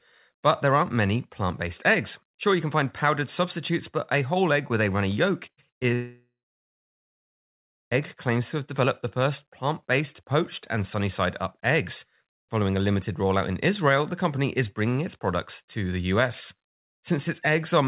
but there aren't many plant based eggs. Sure, you can find powdered substitutes, but a whole egg with a runny yolk is Egg claims to have developed the first plant based poached and sunny side up eggs. Following a limited rollout in Israel, the company is bringing its products to the US. Since its eggs are